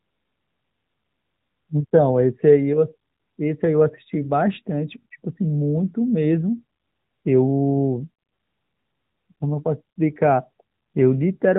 Então, esse aí eu, esse aí eu assisti bastante, tipo assim, muito mesmo. Eu, como eu posso explicar? Eu